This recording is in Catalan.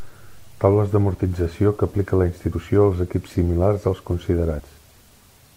Taules d'amortització que aplica la institució als equips similars als considerats.